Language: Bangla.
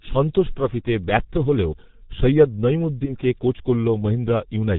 সন্তোষ ট্রফিতে ব্যর্থ হলেও সৈয়দ নঈমুদ্দিনকে কোচ করল মহীন্দ্রা